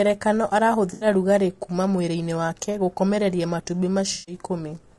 ngerekano arahũthira rúgarĩ kuuma mwiriini wake gũkomereria matumbĩ macio ikũmi.